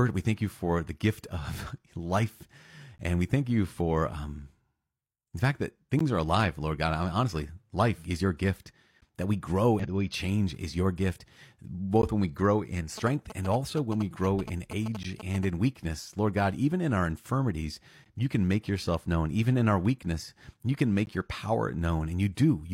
We thank you for the gift of life, and we thank you for um, the fact that things are alive, Lord God. I mean, honestly, life is your gift, that we grow that we change is your gift, both when we grow in strength and also when we grow in age and in weakness. Lord God, even in our infirmities, you can make yourself known. Even in our weakness, you can make your power known. And you do.